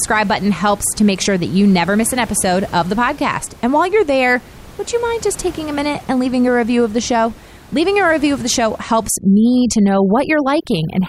subscribe button helps to make sure that you never miss an episode of the podcast. And while you're there, would you mind just taking a minute and leaving a review of the show? Leaving a review of the show helps me to know what you're liking and